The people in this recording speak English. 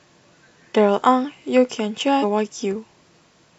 Darrell Ang Yeo Kian Chai Loh Wai Kiew